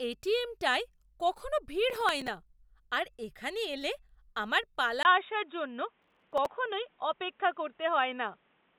ATM টায় কখনও ভিড় হয় না আর এখানে এলে আমার পালা আসার জন্য কখনোই অপেক্ষা করতে হয় না।